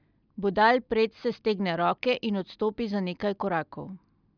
Budal predse stegne roke in odstopi za nekaj korakov.